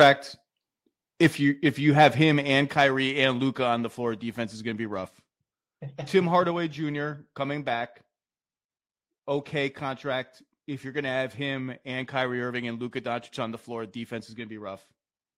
If you if you have him and Kyrie and Luka on the floor, defense is going to be rough. Tim Hardaway Jr. coming back, okay contract. If you're going to have him and Kyrie Irving and Luka Doncic on the floor, defense is going to be rough.